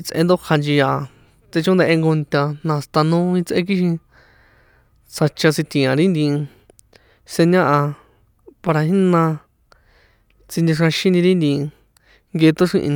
itsꞌe ndója nchia a, tsꞌechóndehe nko nta na hasta noi tsꞌe, kixin tsjacha tsitji̱a ri nti señal a para jína sinchexroaxini ri nti nkehe toxrihini